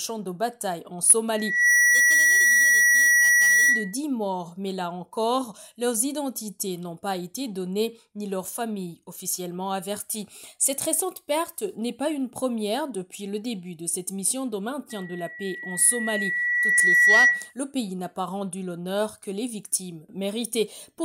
champ de bataille en Somalie. Le colonel Viyereke a parlé de dix morts, mais là encore, leurs identités n'ont pas été données ni leurs familles officiellement averties. Cette récente perte n'est pas une première depuis le début de cette mission de maintien de la paix en Somalie toutes les fois, le pays n'a pas rendu l'honneur que les victimes méritaient.